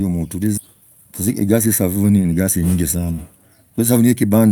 notulitzi egasi ye esabini ni gasi enyinji sana esabuni ye kinande